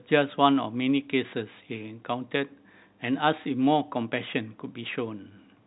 just one of many cases he encountered and asked if more compassion could be shown